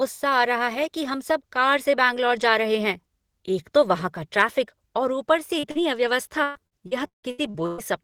गुस्सा आ रहा है कि हम सब कार से बैंगलोर जा रहे हैं। एक तो वहाँ का ट्रैफ़िक और ऊपर से इतनी अव्यवस्था, यह तो किसी बुरे सपने